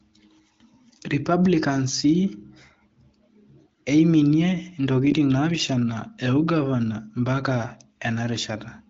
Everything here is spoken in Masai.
Republicans sii eiminie ntokitin napishana e Ugavana ompaka ena rishata.